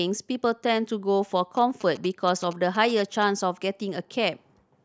people tend to go for Comfort because of the higher chance of getting a cab